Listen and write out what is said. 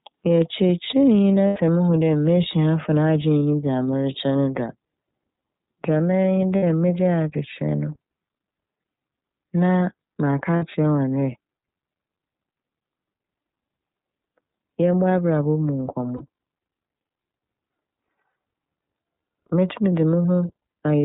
Meyɛ kyerɛkyerɛnyi na sɛ muhu dɛ m'esuafo adwen nnyi dza merekyerɛ no do a. Dza mɛyɛ ne megyae adzekyerɛ no na maka akyerɛ hɔn dɛ yɛmbɔ abrabɔ mu nkɔmmɔ. Motum dze mo ho ayɛ